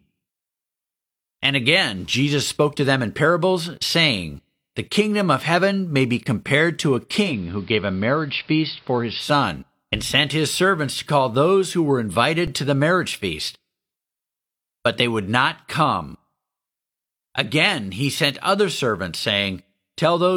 And again, Jesus spoke to them in parables, saying, The kingdom of heaven may be compared to a king who gave a marriage feast for his son, and sent his servants to call those who were invited to the marriage feast but they would not come. Again, he sent other servants, saying, Tell those